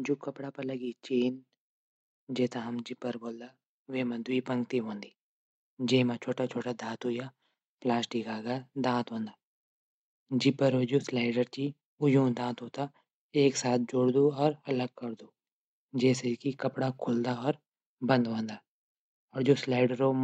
जू कपडा पर लगी चेन जैथे हम जिप बुलदा वेमा दुव्ई पंक्ति हूंदा जैमा छुटा छुटा धातु या प्लास्टिक दांत हूंदा। जिप पर जू स्लाइडर हूंदू। ऊं यूं दांतो थै एक साथ जुडदू। और अलग करदू। जैसे कि कपडा खुलदा और बंद हूंदा। और जू स्लाइडर